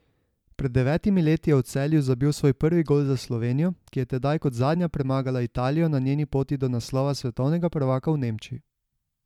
Pred devetimi leti je v Celju zabil svoj prvi gol za Slovenijo, ki je tedaj kot zadnja premagala Italijo na njeni poti do naslova svetovnega prvaka v Nemčiji.